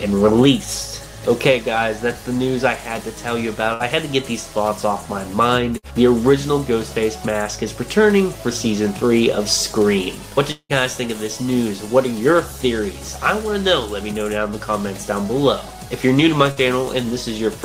and released. Okay guys, that's the news I had to tell you about. I had to get these thoughts off my mind. The original Ghostface mask is returning for season 3 of Scream. What did guys think of this news? What are your theories? I want to know. Let me know down in the comments down below. If you're new to my channel and this is your